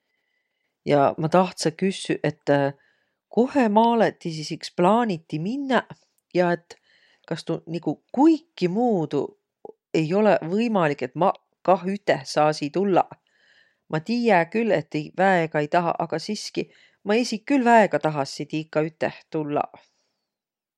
Ja ma tahtsõ küssüq, et kohe maalõ ti iks plaaniti minnäq ja et kas tuu nigu kuikimuudu ei olõq võimalik, et maq kah üteh saasiq tullaq? Ma tiiä külh, et ti väega ei tahaq, aga siski, ma esiq külh väega tahassi tiika üteh tullaq.